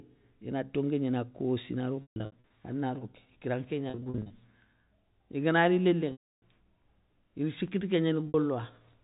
ina tongué gna ina kossi inaro falakhé, anaro ké ikiranŋa kégna gouné. Igana ri lélénŋa, issiki ti kégna ina gola,